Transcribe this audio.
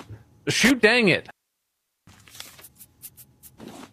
Shoot, dang it.